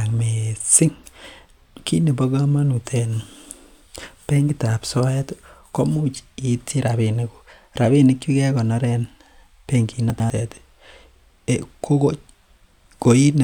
missing. Kit nebo kamanut en bengiitab soet ih, ko imuche iityi rabinik chekekonoren beng'it notet ih , ko koi